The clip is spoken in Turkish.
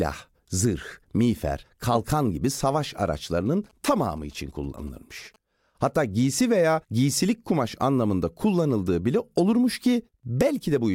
zırh, miğfer, kalkan gibi savaş araçlarının tamamı için kullanılırmış. Hatta giysi veya giysilik kumaş anlamında kullanıldığı bile olurmuş ki belki de bu